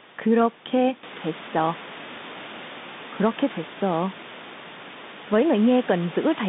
그렇게 됐어. 그렇게 됐어. Với người nghe cần giữ thái